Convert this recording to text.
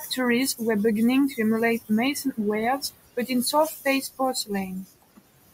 factories were beginning to emulate Meissen wares, but in soft-paste porcelain.